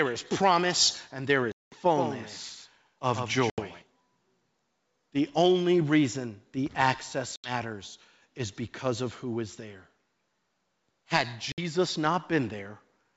there is promise, and there is fullness of joy. The only reason the access matters is because of who is there. Had Jesus not been there,